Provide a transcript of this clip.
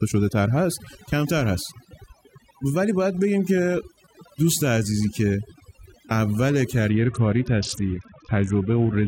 شده تر هست کمتر هست ولی باید بگیم که دوست عزیزی که اول کریر کاری هستی تجربه و